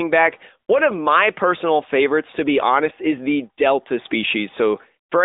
back, one of my personal favorites, to be honest, is the Delta species. So, for